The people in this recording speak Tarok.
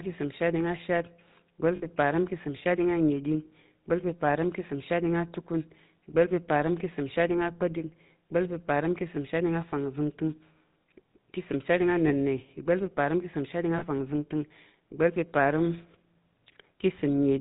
ka̱ ìsəm shatɗing ashat, ìgba̱l pa̱ parəm ka̱ ìsəm shatɗing anənɗing, ìgba̱l pa̱ parəm ka̱ ìsəm shatɗing atukun, ìgba̱l pa̱ parəm ka̱ ìsəm shatɗing akpa̱ɗing, ìgba̱l pa̱ parəm ka̱ ìsəm shatɗing afangzəngtəng, ìgba̱l pa̱ parəm ka̱ səm shatɗing fangzəngtəng, ìgba̱l pa̱ parəm ki səm nəɗing,